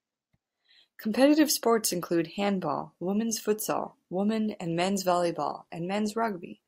Competitive sports include handball, women's futsal, women and men's volleyball and men's rugby.